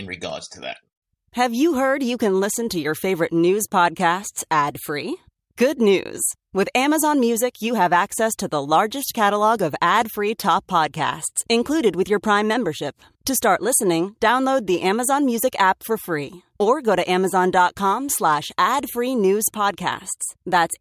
regards to that. Have you heard you can listen to your favorite news podcasts ad free? Good news. With Amazon Music, you have access to the largest catalog of ad free top podcasts included with your Prime membership. To start listening, download the Amazon Music app for free or go to amazon.com slash ad free news podcasts. That's